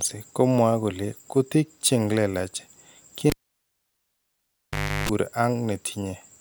komwae kole kutik cheng lelach inipur ang netinye.